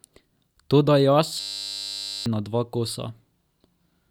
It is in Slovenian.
Toda jaz se na dva kosa.